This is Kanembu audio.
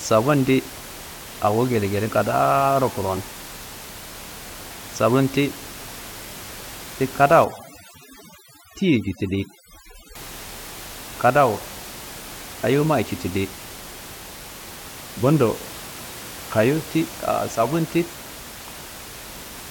Safun di awo gedegede kadaaro krun, safun ti ti kadawu tiye citiliyi kadawu kayimaye bundo kayowu ti aa safunti